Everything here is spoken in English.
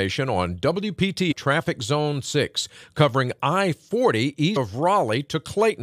on WPTF Traffic Zone 6, covering I 40 east of Raleigh to Clayton